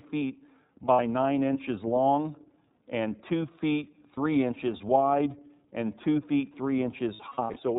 feet by 9 inches long and 2 feet 3 inches wide and 2 feet 3 inches high. So it